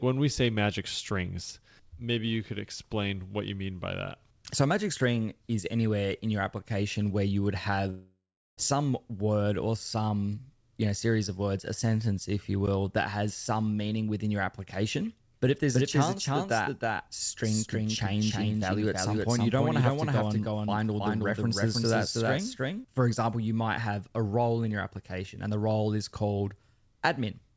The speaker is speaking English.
when we say magic strings, maybe you could explain what you mean by that. So a magic string is anywhere in your application where you would have some word or some you know series of words, a sentence, if you will, that has some meaning within your application. But if there's a chance that that string could change in value at some point, you don't want to have to go and find all the references to that string. For example, you might have a role in your application, and the role is called admin,